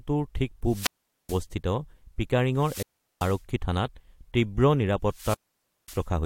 টৰন্টোৰ ঠিক অৱস্থিত পিকাৰিঙৰ আৰক্ষী থানাত তীব্ৰ নিৰাপত্তাৰ ৰখা